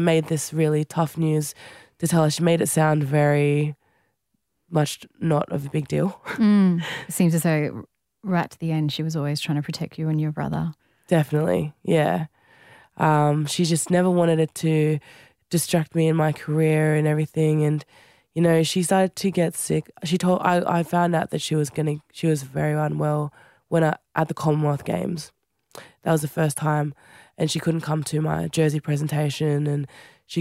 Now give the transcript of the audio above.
made this really tough news to tell us. She made it sound very much not of a big deal. Mm, seems as though right to the end, she was always trying to protect you and your brother. Definitely, yeah. Um, she just never wanted it to distract me in my career and everything. And you know, she started to get sick. She told I, I found out that she was gonna she was very unwell when I, at the Commonwealth Games. That was the first time, and she couldn't come to my jersey presentation, and she